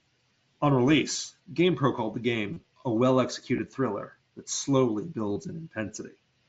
On release, "GamePro" called the game "a well-executed thriller that slowly builds in intensity.